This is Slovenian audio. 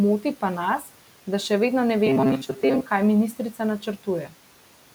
Moti pa nas, da še vedno ne vemo nič o tem, kaj ministrica načrtuje.